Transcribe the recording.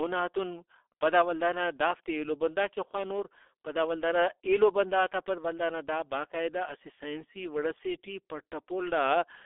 مونا ہتون پدا ولدانا دافتے ایلو بندغاک کہ خوانور پدا ولدانا ایلو بندغاتان پد ولدانا دا باقاعدہ اسہ سائنسی وڑ سے ٹی پٹ پول نا